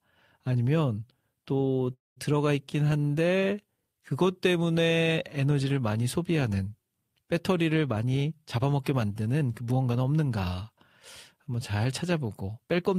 아니면 또 들어가 있긴 한데 그것 때문에 에너지를 많이 소비하는 배터리를 많이 잡아먹게 만드는 그 무언가는 없는가 한번 잘 찾아보고 뺄 건